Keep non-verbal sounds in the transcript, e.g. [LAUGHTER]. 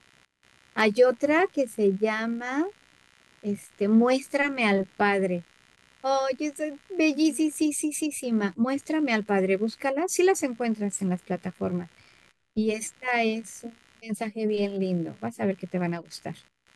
Hay otra que se llama, este, Muéstrame al Padre. Oye, es bellísima. Muéstrame al Padre, búscala. Si las encuentras en las plataformas. Y esta es un mensaje bien lindo. Vas a ver que te van a gustar. [LAUGHS]